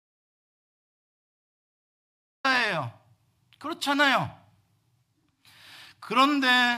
여자예요. 그렇잖아요. 그런데